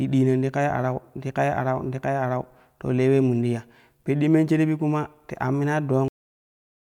ti diin ti kai arau, ti kai arau, ti kai arau ti le ulee mun ti ya peɗɗi men sherebi kum ti ammini dong